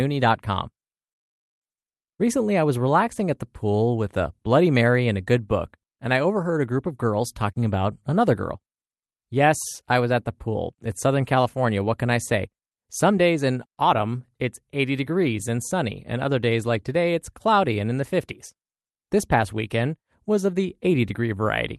negharfonooni.com. Recently, I was relaxing at the pool with a Bloody Mary and a good book, and I overheard a group of girls talking about another girl. Yes, I was at the pool. It's Southern California. What can I say? Some days in autumn, it's 80 degrees and sunny, and other days like today, it's cloudy and in the 50s. This past weekend was of the 80 degree variety.